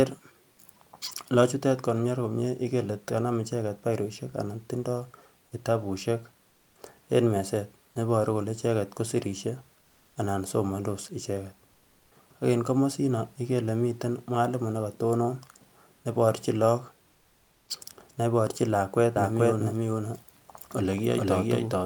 look chuton komie igere igere ile kanam ichek biroshek anan tindo tabushek en mezet neboru kelee icheget ko sirisie anan somondos icheget. Ko en komosino igere ile miten mwalimu ne kotonon ne borchin look ne borchin lakwet nemii yunoo ole kiyoytoo tugug,